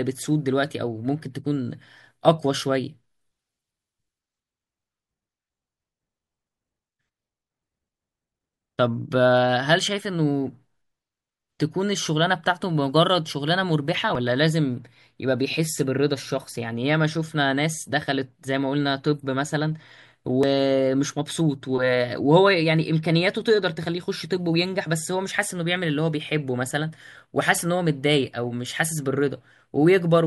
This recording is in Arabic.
بتسود دلوقتي او ممكن تكون اقوى شوية طب آه، هل شايف انه تكون الشغلانة بتاعته مجرد شغلانة مربحة ولا لازم يبقى بيحس بالرضا الشخصي يعني ياما شفنا ناس دخلت زي ما قلنا طب مثلا ومش مبسوط و- وهو يعني إمكانياته تقدر تخليه يخش طب وينجح بس هو مش حاسس إنه بيعمل اللي هو بيحبه مثلا وحاسس إن هو متضايق أو مش حاسس بالرضا ويكبر